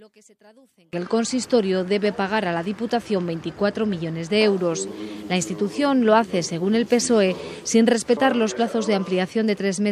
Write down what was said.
lo que se traduce en que el consistorio debe pagar a la Diputación 24 millones de euros. La institución lo hace, según el PSOE, sin respetar los plazos de ampliación de tres